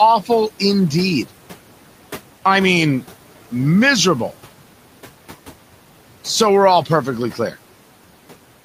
awful indeed. I mean, miserable. So we're all perfectly clear.